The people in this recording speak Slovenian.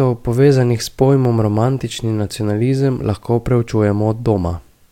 povezanih s pojmom romantični nacionalizem, lahko proučujemo od doma.